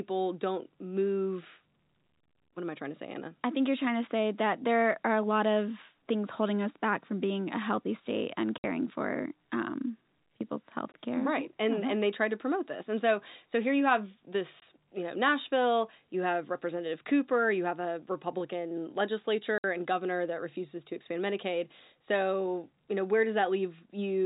people don't move. What am I trying to say, Anna? I think you're trying to say that there are a lot of things holding us back from being a healthy state and caring for um, people's health care. Right. And and they tried to promote this. And so so here you have this, you know, Nashville, you have Representative Cooper, you have a Republican legislature and governor that refuses to expand Medicaid. So, you know, where does that leave you